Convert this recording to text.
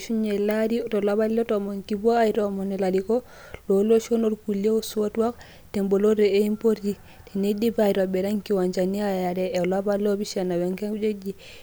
eishunye ele arii tolapa le tomon kipuo aitoomon ilarikok looloshon olkulia aisotuak teboloto e mpoti teneidipi aitobira engiwanja eyare tolapa leoipishana wengiwanja